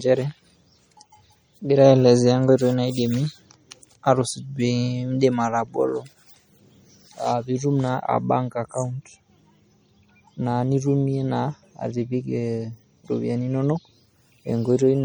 egira aelezea ingoitoi niima pee idim atabolo bank account, naa nitumie atipika iropiyiani inonok, enkoitoi